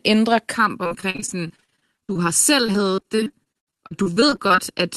indre kamp omkring sådan, du har selv hævet det, og du ved godt, at